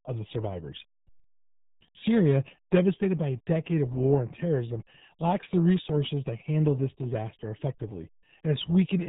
of the survivors. Syria, devastated by a decade of war and terrorism, lacks the resources to handle this disaster effectively, and its weakened